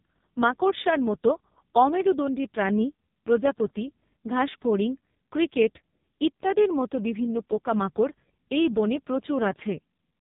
মাকড়সার মতো অমেরুদণ্ডী প্রাণী, প্রজাপতি, ঘাসফড়িং, ক্রিকেট ইত্যাদির মতো বিভিন্ন পোকামাকড় এই বনে প্রচুর আছে।